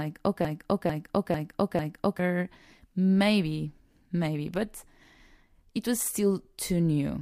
like, okay, later. Maybe, maybe, but it was still too new,